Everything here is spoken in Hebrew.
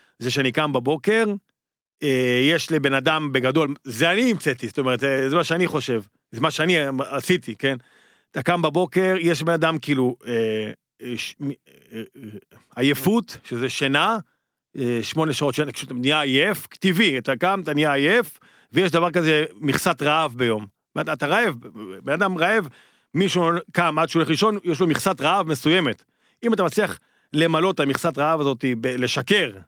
זה שאני קם בבוקר, אה, יש לבן אדם בגדול, זה אני המצאתי, זאת אומרת, זה, אה, זה מה שאני חושב, זה מה שאני עשיתי, כן? אתה קם בבוקר, יש בן אדם כאילו אה, אה ש, אה, אה, עייפות, שזה שינה, אה, שמונה שעות שינה, כשאתה נהיה עייף, טבעי, אתה קם, אתה נהיה עייף, ויש דבר כזה מכסת רעב ביום. אתה, אתה רעב, בן אדם רעב, מישהו קם עד שהוא הולך לישון, יש לו מכסת רעב מסוימת. אם אתה מצליח למלא את המכסת רעב הזאת, לשקר,